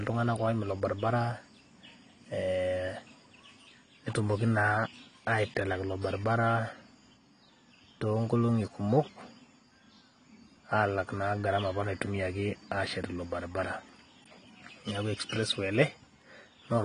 iltung'anak oim ilo baribara ee netumoki naa aitalak ilo baribara too nkolong'i kumok aalak naa garama apa naitumiaki ashet ilo baribara. Neeku express way ele naa